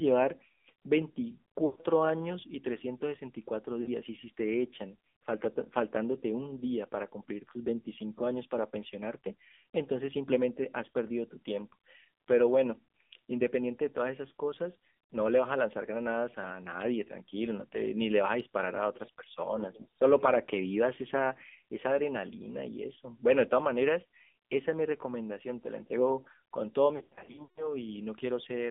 llevar 24 años y 364 días y si te echan falta- faltándote un día para cumplir tus 25 años para pensionarte, entonces simplemente has perdido tu tiempo. Pero bueno, independiente de todas esas cosas, no le vas a lanzar granadas a nadie, tranquilo, no te, ni le vas a disparar a otras personas, es solo para que vivas esa esa adrenalina y eso. Bueno, de todas maneras, esa es mi recomendación, te la entrego con todo mi cariño y no quiero ser,